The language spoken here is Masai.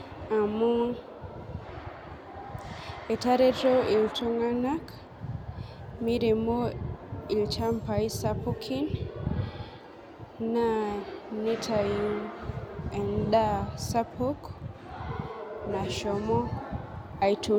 amu etareto ltunganak meiremo lchambai sapukin na nitau endaa sapuk nashomo aitoki